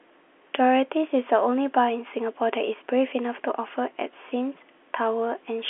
Dorothy's is the only bar in Singapore that is brave enough to offer absinthe towers and